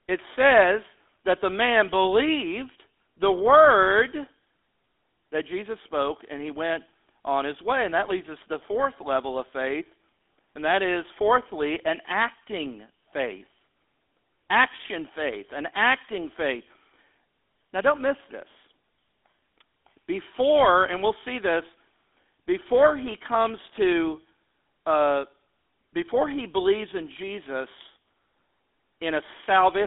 It says that the man believed the word that Jesus spoke and he went on his way. And that leads us to the fourth level of faith, and that is, fourthly, an acting faith. Action faith, an acting faith. Now, don't miss this. Before, and we'll see this, before he comes to, uh, before he believes in Jesus in a salvific